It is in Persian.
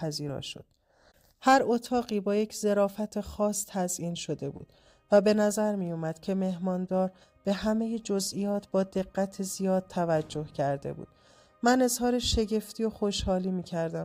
پذیرا شد. هر اتاقی با یک زرافت خاص تزئین شده بود و به نظر می اومد که مهماندار به همه جزئیات با دقت زیاد توجه کرده بود. من اظهار شگفتی و خوشحالی می کردم